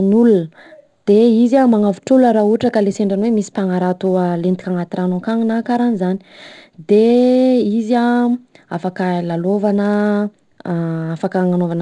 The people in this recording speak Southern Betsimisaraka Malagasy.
olona, de izy an manavotra olona raha ohatra ka le sendra anle hoe misy mpanarato a lentika anaty rano akany na karanzany de izy an afaka hilalaovana an, afaka agnanaovana